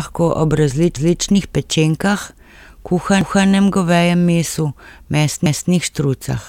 lahko ob različnih pečenkah, kuhanem govejem mesu, mesnih štrucah